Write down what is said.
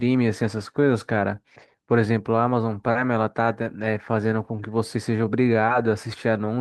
assim, essas coisas, cara. Por exemplo, a Amazon Prime, ela tá, né, fazendo com que você seja obrigado a assistir anúncio